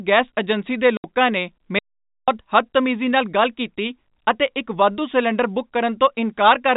gas agency ਦੇ ਲੋਕਾਂ ਨੇ ਮੇਰੇ ਬਹੁਤ ਹਦਤਮੀਜ਼ੀ ਨਾਲ ਗੱਲ ਕੀਤੀ ਅਤੇ ਇੱਕ ਵਾਧੂ ਸਿਲੰਡਰ ਬੁੱਕ ਕਰਨ ਤੋਂ ਇਨਕਾਰ ਕਰ